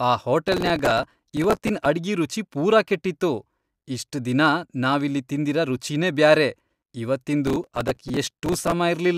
ಆ ಹೋಟಲ್ನ್ಯಾಗ ಇವತ್ತಿನ್ ಅಡ್ಗಿ ರುಚಿ ಪೂರಾ ಕೆಟ್ಟಿತ್ತು. ಇಷ್ಟ್ ದಿನಾ ನಾವಿಲ್ಲಿ ತಿಂದಿರ ರುಚಿನೇ ಬ್ಯಾರೆ ಇವತ್ತಿಂದು ಅದಕ್ ಎಷ್ಟೂ ಸಮಾ ಇರ್ಲಿಲ್ಲಾ.